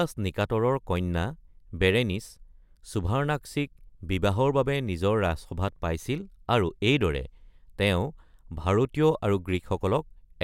নিকাটৰৰ কন্যা বেৰেনিচ (সুভাৰ্ন্নাক্সি)ক বিবাহৰ বাবে নিজৰ ৰাজসভাত পাইছিল আৰু এইদৰে, তেওঁ ভাৰতীয় আৰু গ্ৰীকসকলক